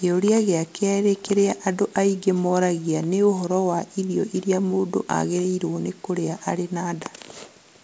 Kĩũria gĩa kerĩ kĩrĩa andũ aingĩ moragia nĩ ũhoro wa irio iria mũndũ agĩrĩirũo nĩ kũrĩa arĩ na nda.